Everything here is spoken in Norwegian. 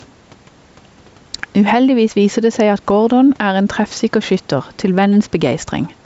Uheldigvis viser det seg at Gordon er en treffsikker skytter, til vennens begeistring.